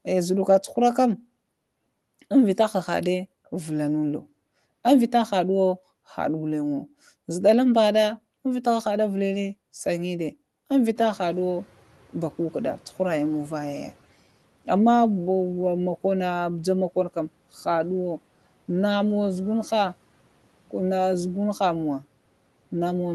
Eh zuɗuka cuhura kaŋ invita hahaɗə vulaŋulo ambita kaɗuwo, haɗu ghulwo zuɗulunbaɗa vita hahaɗa əvilni sa gəɗa vite haduwo bakukuɗa, cuharayin muŋvaya, amma ma mokona, bujan haɗuwo na nuwo zugunha, na zugunha muwa, namuwa